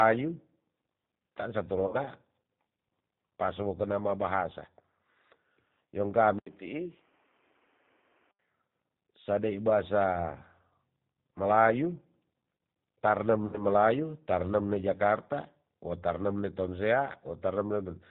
malayu tansa torona pasowo kena ma bahasa yong gami tii sadei basa malayu tarnem malayu tarnem ne jakarta wo tarnem ne tonsea wo tarnem ne